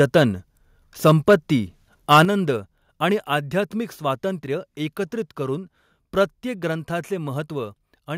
जतन, संपत्ती, आनंद आणि आध्यात्मिक स्वातंत्र्य एकत्रित करून, प्रत्येक ग्रंथाचे महत्त्व आणि